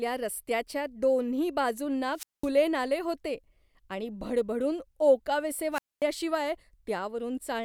रस्त्याच्या दोन्ही बाजूंना खुले नाले होते आणि भडभडून ओकावेसे वाटल्याशिवाय त्यावरून